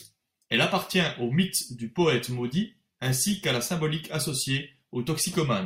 Elle appartient au mythe du poète maudit ainsi qu'à la symbolique associée au toxicomane.